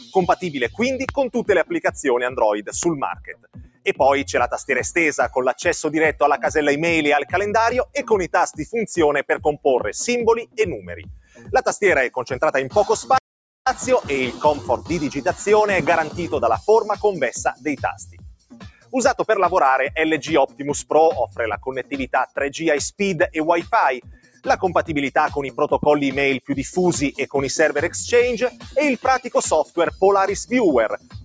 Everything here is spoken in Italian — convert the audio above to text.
compatibile quindi con tutte le applicazioni Android sul market. E poi c'è la tastiera estesa con l'accesso diretto alla casella email e al calendario e con i tasti funzione per comporre simboli e numeri. La tastiera è concentrata in poco spazio e il comfort di digitazione è garantito dalla forma convessa dei tasti. Usato per lavorare, LG Optimus Pro offre la connettività 3G high speed e Wi-Fi la compatibilità con i protocolli email più diffusi e con i server Exchange e il pratico software Polaris Viewer